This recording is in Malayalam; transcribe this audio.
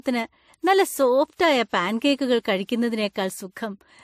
നല്ല സോഫ്റ്റ് ആയ പാൻകേക്കുകൾ കഴിക്കുന്നതിനേക്കാൾ സുഖം